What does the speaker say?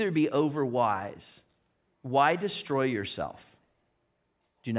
be overwise. Why destroy yourself? Do